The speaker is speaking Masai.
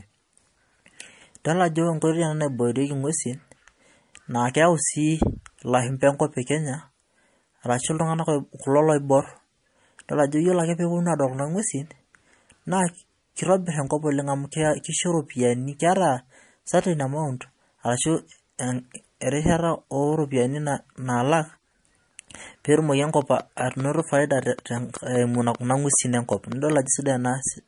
idol ajo enkaitoi naibokieki ngwesi amu keponu lashumba adol kuna ngwesi na kitobir enkop oleng amu keeta erishata oropiyiani ainoto faida emu enkop neaku idol ajo kesidai enasia